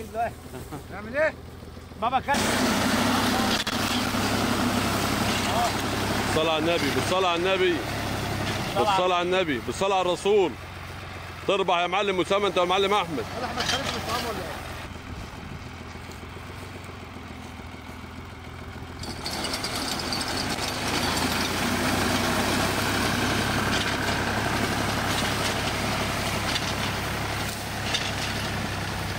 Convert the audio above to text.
دلوقتي تعمل ايه؟ بابا بكلمك بالصلاة على النبي بالصلاة على النبي بالصلاة على النبي بالصلاة على الرسول تربح يا معلم أسامة أنت والمعلم أحمد هل أحمد خالد مش